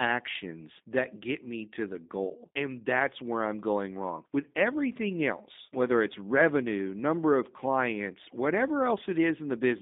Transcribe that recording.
actions that get me to the goal. And that's where I'm going wrong. With everything else, whether it's revenue, number of clients, whatever else it is in the business,